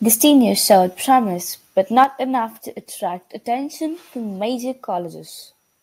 Gastineau showed promise, but not enough to attract attention from major colleges.